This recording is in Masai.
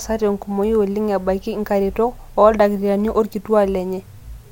aasak tenkumoi oleng ebaiki inkaretok ooldakitarini orkituaak lenye